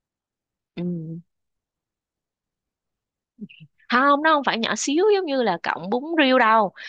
ừ không nó không phải nhỏ xíu giống như là cọng bún riêu đâu